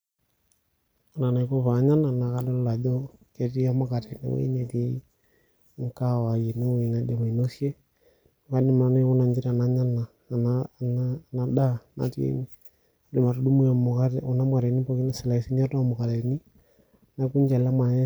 Ore enaiko panya ena na kadolta ajo ketii emukate ewoi netii kaawai enewoi naidim ainosie, kaidim nanu aikuna iji tenanya enadaa natii ene, kaidim atudumu kuna mukateni pookin isilaisini are omukateni, nai kuncha ele mayai